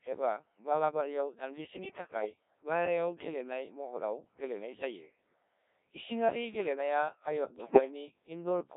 एबा बालाबारियाव दान्दिसेनि थाखाय बायह्रायाव गेलेनाय महराव गेलेनाय जायो; इसिङारि गेलेनाया आयत दब्लाइनि इन्ड'र